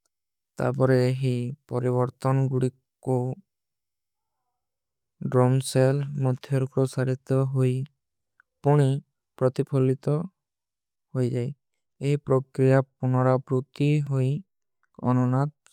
ତାବରେ ଯହୀ ପରିଵର୍ତନ ଗୁଡୀ କୋ ଡ୍ରମ ସେଲ ମଧ୍ଯର କୋ ସାରେ ତୋ ହୋଈ, ପଣୀ ପ୍ରତିଫଲୀ ତୋ ହୋଈଜାଈ। ଯହୀ ପ୍ରକ୍ରିଯାବ ପୁନରା ପୁରୁତି ହୋଈ, ଅନୁନାତ